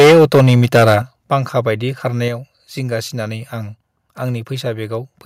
बे अट'नि मिटारआ फांखा बायदि खारनायाव जिंगा सिनानै आं आंनि फैसा बेगआव